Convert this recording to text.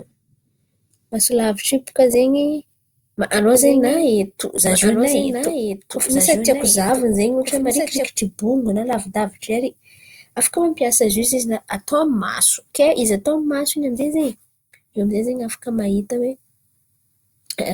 masolavitry io bôkà zen̈y, an̈ao zen̈y na eto zah ziô na eto kôa fa misy raha tiako zahavana zen̈y ohatra marikirikitry bongo na lavidavitry àry. Afaka mampiasa izy io zen̈y zah atao amy ny maso kay izy atao amy ny maso in̈y amin'zay zen̈y afaka mahita hoe